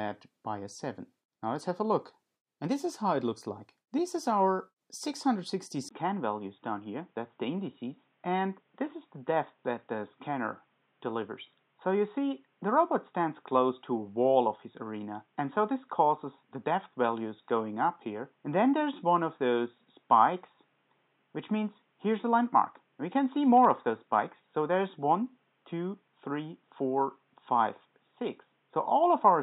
that by a 7. Now let's have a look. And this is how it looks like. This is our 660 scan values down here, that's the indices, and this is the depth that the scanner delivers. So you see, the robot stands close to a wall of his arena, and so this causes the depth values going up here. And then there's one of those spikes, which means here's a landmark. We can see more of those spikes, so there's one, two, three, four, five, six. So all of our